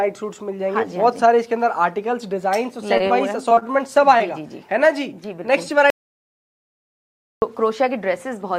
night suits मिल जाएंगे हाँ बहुत हाँ सारे इसके अंदर आर्टिकल्स डिजाइन असॉर्टमेंट सब आएगा जी, जी, है ना जी नेक्स्ट वैरायटी क्रोशिया की ड्रेसेस बहुत